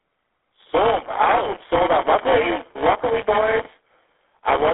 Sold out. Sold out. Luckily, really? luckily, boys, I was